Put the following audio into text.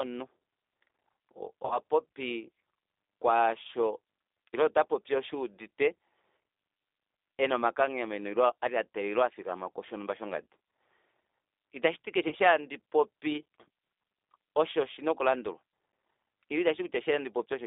womunhu ohapopi kwaasho ile otapopi osho eudite ena omakanghameno alyatelela ile afikama kushonumba shongadi itashiti keshe eshi handi popi osho shina okulandulwa ile itashiti kutya keshe osho handi popi osho